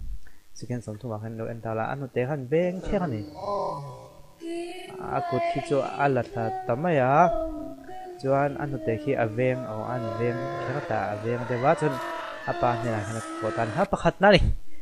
second som thuma khan lo anh ta là anh la anu te về anh the anh ni à kut khi chú là thật chu ala chú anh anh anu te khi về veng o an veng khek ta a veng de wa chun apa hne na khan ko tan ha pakhat na ni